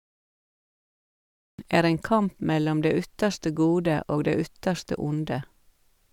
er en kamp mellom det ytterste gode og det ytterste onde.